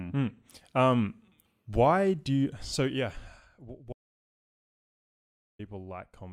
Mm. Um, why do you, so? Yeah, why people like comedy?